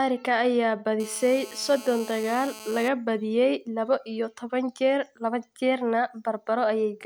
Zarika ayaa badisay sodoon dagaal, laga badiyay labo iyo tobaan jeer, laba jeerna barbaro ayay